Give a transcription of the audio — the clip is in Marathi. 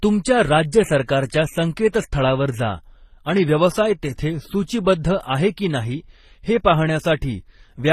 तुमच्या राज्य सरकारच्या संकेतस्थळावर जा आणि व्यवसाय तेथे सूचीबद्ध आहे की नाही हे पाहण्यासाठी